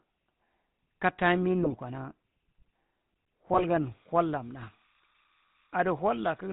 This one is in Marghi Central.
kataami nu kana hwal gan hal- la’ntae adu hwal’al kugta